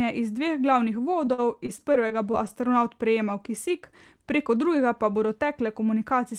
je iz dveh glavnih vodov, iz prvega bo astronavt prejemal kisik, preko drugega pa bodo tekle komunikacijske